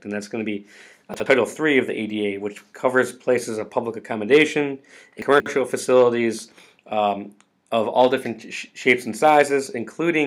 and that's going to be uh, Title III of the ADA, which covers places of public accommodation and commercial facilities um, of all different sh- shapes and sizes, including